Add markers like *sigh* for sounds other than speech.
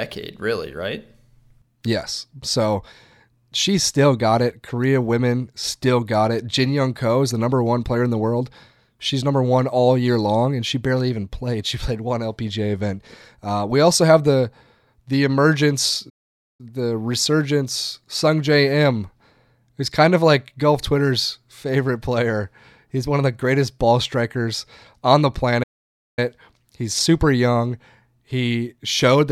decade, really, right? Yes. So she still got it. Korea women still got it. Jin Young Ko is the number one player in the world. She's number one all year long, and she barely even played. *laughs* She played one LPGA event. Uh, we also have the the emergence, the resurgence, Sungjae Im, is kind of like golf Twitter's favorite player. He's one of the greatest ball strikers on the planet. He's super young. He showed